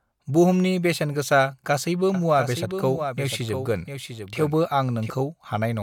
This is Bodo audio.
बुहुमनि बेसेन गोसा गासैबो मुवा बेसादखौ नेवसिजोबगोन थेवबो आं नोंखौ हानाय